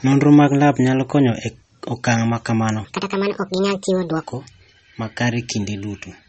Nonro mag lab nyalo konyo e okang' ma kamano, to kata kamano, ok ginyal chiwo dwoko makare kinde duto.